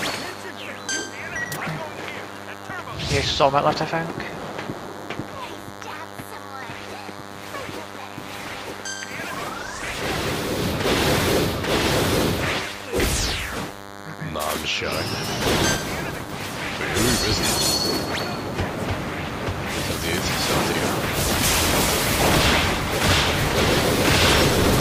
There's so much left, I think. shot.